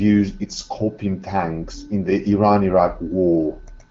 used its Scorpion tanks in the Iran-Iraq War.